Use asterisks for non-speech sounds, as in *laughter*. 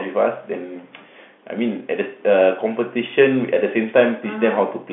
with us then *noise* I mean at this uh competition at the same time teach them how to